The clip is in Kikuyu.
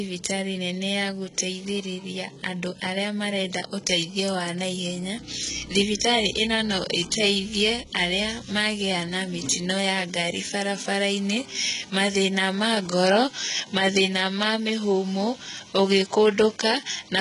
thibitarĩ nene ya gũteithĩrĩria andũ arĩa marenda ũteithio wa naihenya, thibitarĩ ĩno no ĩteithie arĩa magĩa na mĩtino ya ngari barabarainĩ, mathĩna ma ngoro, mathĩna ma mĩhũmũ, ũgĩkũndũka na